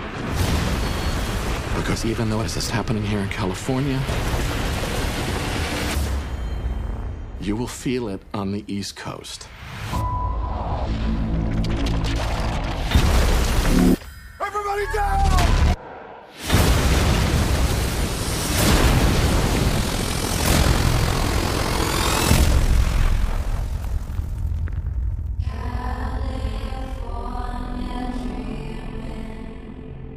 Because even though this is happening here in California, you will feel it on the East Coast. Everybody down!